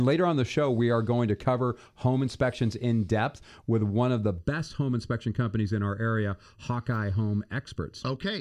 later on the show, we are going to cover home inspections in depth with one of the best home inspection companies in our area, Hawkeye Home Experts. Okay.